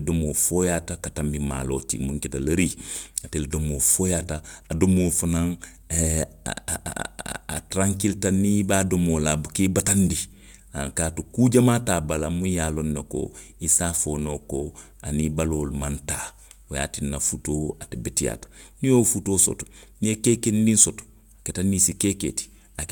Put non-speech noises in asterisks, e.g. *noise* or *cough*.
domoo fooyaata ka tanbi maaloo ti muŋ keta lo rii. Ate le domoo fooyaata, a domoo fanaŋ *hesitation* a, a. a tarankilita le niŋ i be a domoo la. a buka i bataandi. Haa kaatu kuu jamaa te a bala muŋ ye a loŋ ne koi se afo noo ko aniŋ i baloo le maŋ taa, wo le ye a tinna futoo, ate beteyaata. Niŋ i ye wo futoo soto. i ye keekeendiŋ soto. muŋ keta nisnsi keekee ti. a